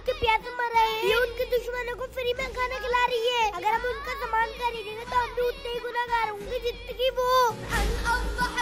प्यासे मर रहे हैं ये उनके दुश्मनों को फ्री में खाना खिला रही है अगर हम उनका सामान खरीदेंगे तो हम भी उतने ही गुनागार होंगे जितनी वो